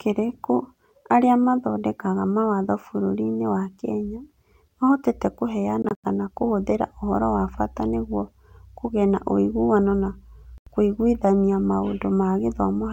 kĩrĩkũ arĩa mathondekaga mawatho bũrũri-inĩ wa Kenya mahotete kũheana kana kũhũthĩra ũhoro wa bata nĩguo kũgĩe na ũiguano na kũiguithania maũndũ ma gĩthomo